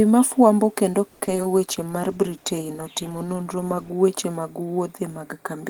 ma fwambo kendo keyo weche mar Britain otimo nonro mag weche mag wuodhe mag kambino